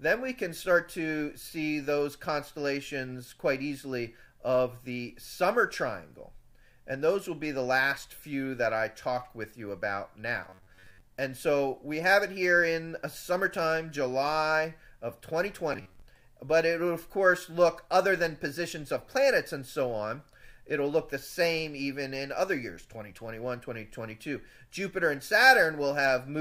then we can start to see those constellations quite easily of the summer triangle. And those will be the last few that I talk with you about now. And so we have it here in summertime, July of 2020. But it will, of course, look other than positions of planets and so on. It'll look the same even in other years, 2021, 2022. Jupiter and Saturn will have